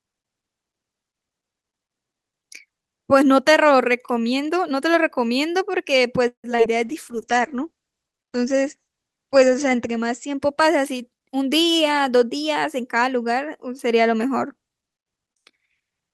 Pues no te lo recomiendo, no te lo recomiendo porque pues la idea es disfrutar, ¿no? Entonces, pues o sea, entre más tiempo pasa, así un día, dos días en cada lugar, uh, sería lo mejor.